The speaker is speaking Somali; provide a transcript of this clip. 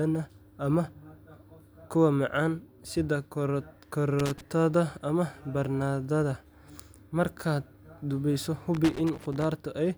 ama aad u macaan sida karootada ama barandhada. Markaad dubeyso, hubi in khudaartu ay